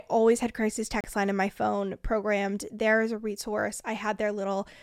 always had crisis text line in my phone programmed. there as a resource. I had their little